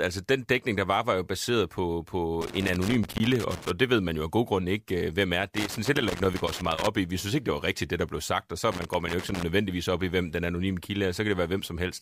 Altså, den dækning, der var, var jo baseret på, på en anonym kilde, og, og det ved man jo af god grund ikke, øh, hvem er. Det er sådan set heller ikke noget, vi går så meget op i. Vi synes ikke, det var rigtigt, det der blev sagt, og så man, går man jo ikke sådan nødvendigvis op i, hvem den anonyme kilde er. Så kan det være hvem som helst.